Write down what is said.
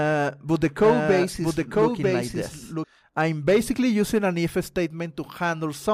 uh, but the code base is looking like this. I'm basically using an if statement to handle